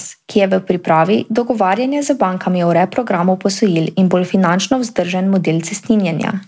ki je v pripravi, dogovarjanje z bankami o reprogramu posojil in bolj finančno vzdržen model cestninjenja.